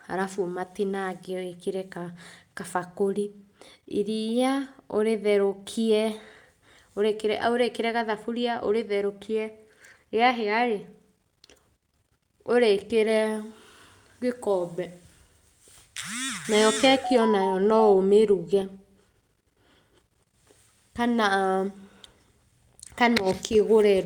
arabu ũmatinangie wĩkĩre kabakũri. Iria, ũrĩtherũkie, ũrĩkĩre gathaburia ũrĩtherũkie, rĩahĩa rĩ, ũrĩkĩre gĩkombe. Nayo keki o nayo no ũmĩruge kana ũkĩgũre